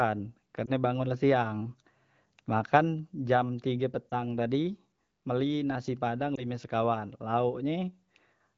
makan karne bangun la siang makan jam tige petang tadi mbeli nasi padang lime sekawan lauk nye